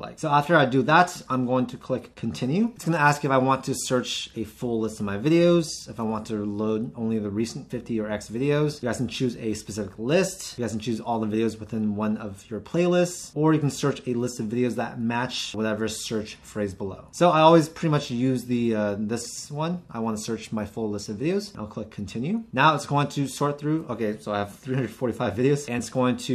like. So after I do that, I'm going to click continue. It's gonna ask if I want to search a full list of my videos, if I want to load only the recent 50 or X videos. You guys can choose a specific list. You guys can choose all the videos within one of your playlists, or you can search a list of videos that match whatever search phrase below. So I always pretty much use the, uh, this one, I wanna search my full list of videos. I'll click continue. Now it's going to sort through, okay, so I have 345 videos and it's going